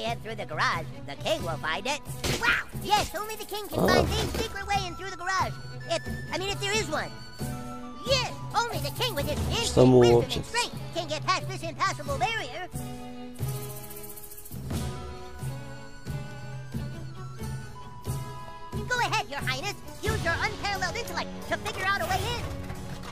in through the garage, the king will find it. Wow! Yes, only the king can oh. find the secret way in through the garage. If, I mean, if there is one. Yes, only the king with his instant wisdom and strength can get past this impassable barrier. Go ahead, your highness intellect to figure out a way in.